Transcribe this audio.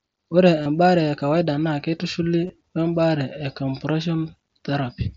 Ore embaare ekawaida naa Keitushuli we mbaare e compression therapy.